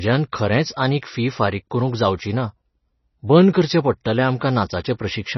म्हज्यान खरेंच आनीक फी फारीक करूंक जावची ना, बंद करचें पडटलें आमकां नाचाचें प्रशिक्षण.